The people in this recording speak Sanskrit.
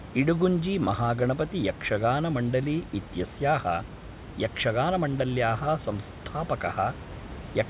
इडुगुञ्जीमहागणपतियक्षगानमण्डली इत्यस्याः यक्षगानमण्डल्याः संस्थापकः